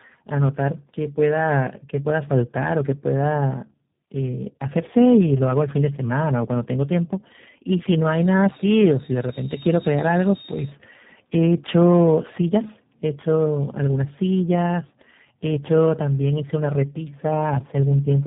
a notar qué pueda, qué pueda faltar o qué pueda eh, hacerse y lo hago el fin de semana o cuando tengo tiempo. Y si no hay nada así, o si de repente quiero crear algo, pues he hecho sillas, he hecho algunas sillas He hecho, también hice una repisa hace algún tiempo